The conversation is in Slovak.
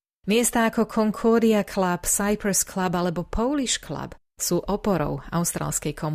Miesta ako Concordia Club, Cypress Club alebo Polish Club sú oporou austrálskej